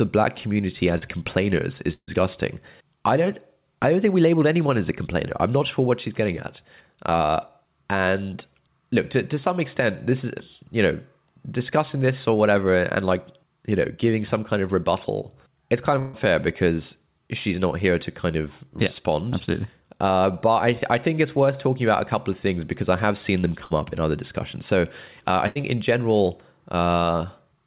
the black community as complainers is disgusting. I don't, I don't think we labeled anyone as a complainer. I'm not sure what she's getting at. Uh, and look, to, to some extent, this is, you know, discussing this or whatever, and like, you know, giving some kind of rebuttal. It's kind of unfair because she's not here to kind of yeah, respond. Absolutely. Uh, but I, th- I, think it's worth talking about a couple of things because I have seen them come up in other discussions. So uh, I think in general. Uh,